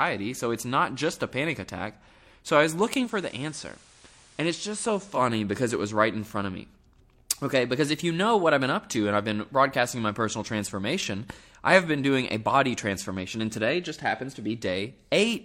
anxiety, so it's not just a panic attack. So I was looking for the answer. And it's just so funny because it was right in front of me. Okay, because if you know what I've been up to and I've been broadcasting my personal transformation, I have been doing a body transformation. And today just happens to be day eight,